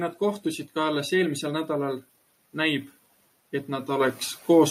nad kohtusid ka alles eelmisel nädalal - näib, et nad oleks koos